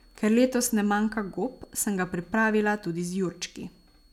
Ker letos ne manjka gob, sem ga pripravila tudi z jurčki.